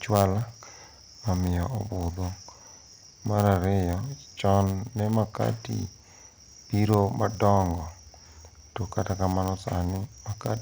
juala mamiyo obudho. Mar ariyo, chon ne makati biro madongo to kata kamano sani makati